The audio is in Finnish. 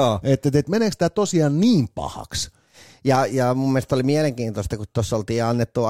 Että, että, että meneekö tämä tosiaan niin pahaksi? Ja, ja mun mielestä oli mielenkiintoista, kun tuossa oltiin annettu